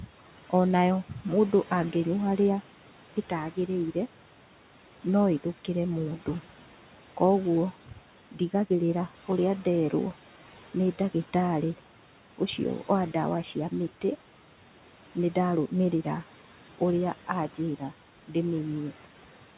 onayo mũndũ angĩnyua ũrĩa ĩtagĩrĩire no ĩthũkĩre mũndũ kwoguo ndigagĩrĩra ũrĩa nderwo nĩ ndagĩtarĩ ũcio wa ndawa cia mĩtĩ, nĩndarũmĩrĩra ũrĩa anjĩra ndĩmĩnyue.